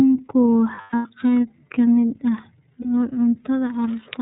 Kalluunku waa qayb ka mid ah cuntada carruurta.